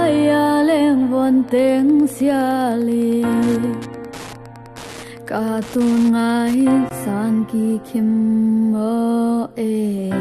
ya lên vốn tiếng xia li cả tuôn ngai san ki kim mơ e